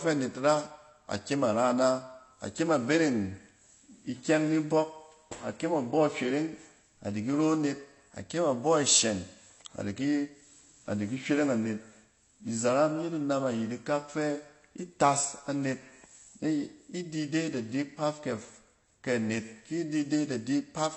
fɛ net ra, a kyem a ra ina. A kyem a berang ikyɛng ni bɔk, a kyem a bɔ hyweremg a di ki ro net, akyema bɔ ishɛn adi ki-adiki hywereng anet. Izaram yet inam ayit ikak fɛ itas anet nɛ idi de da di kpat kɛ-f-ke net, ki di de da di kpaf